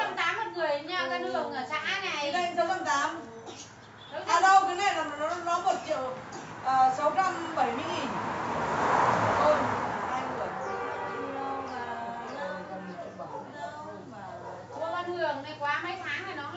trăm tám một người nha cái đường ở xã này lên sáu trăm tám à đâu cái này là nó nó một triệu à, ờ, 670 nghìn Ôi, hai người Cô Văn Hường này quá mấy tháng rồi nó